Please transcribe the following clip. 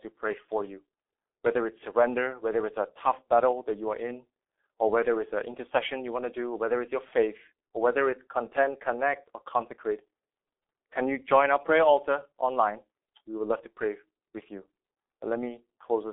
to pray for you. Whether it's surrender, whether it's a tough battle that you are in, or whether it's an intercession you want to do, or whether it's your faith, or whether it's content, connect, or consecrate, can you join our prayer altar online? We would love to pray with you. But let me close